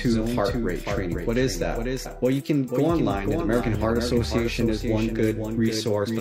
zone two heart rate training. What is that? Well, you can go online. The American Heart Association is one good resource, but